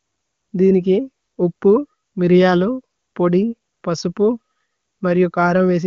ദേനി കി, ഉപു, മിര്യലു, പോദി, പസുപു, മരിഓ കര വേസി